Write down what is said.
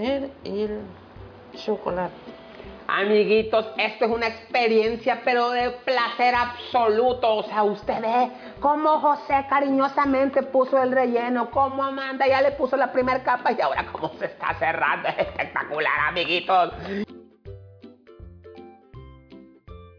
poner el chocolate. Amiguitos, esto es una experiencia, pero de placer absoluto. O sea, usted ve cómo José cariñosamente puso el relleno, cómo Amanda ya le puso la primera capa y ahora cómo se está cerrando. Es espectacular, amiguitos.